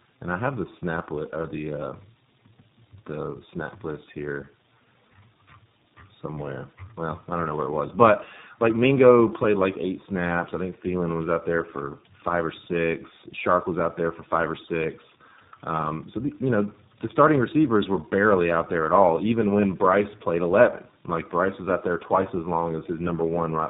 and I have the snap list or the uh, the snap list here somewhere. Well, I don't know where it was, but like Mingo played like eight snaps. I think Thielen was out there for five or six. Chark was out there for five or six. Um, so the, you know the starting receivers were barely out there at all, even when Bryce played eleven. Like Bryce was out there twice as long as his number one